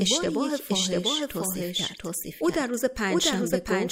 عنوان یک اشتباه فاحش توصیف کرد. او در روز پنجشنبه